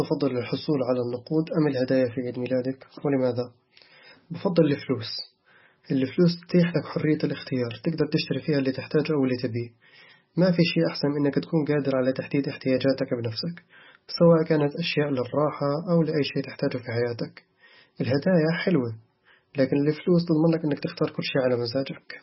تفضل الحصول على النقود أم الهدايا في عيد ميلادك؟ ولماذا؟ بفضّل الفلوس الفلوس تتيح لك حرية الاختيار، تقدر تشتري فيها اللي تحتاجه أو اللي تبيّه ما فيه شي أحسن من إنك تكون قادر على تحديد احتياجاتك بنفسك، سواء كانت أشياء للراحة أو لأي شي تحتاجه في حياتك الهدايا حلوة، لكن الفلوس تضمن لك أنك تختار كل شي على مزاجك